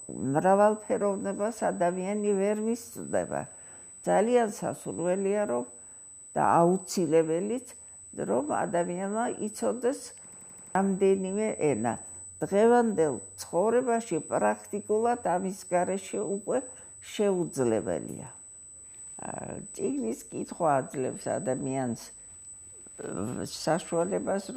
მრავალფეროვნებას ადამიანი ვერ მისწდება ძალიან სასურველია რომ და აუცილებელიც რომ ადამიანმა იცოდეს რამდენიმე ენა დღევანდელ ცხოვრებაში პრაქტიკულად ამის გარეშე უკვე შეუძლებელია. ჭინის კითხვა აძლევს ადამიანს საშუალებას,